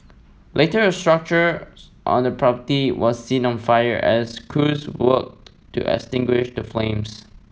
later a structure on the property was seen on fire as crews worked to extinguish the flames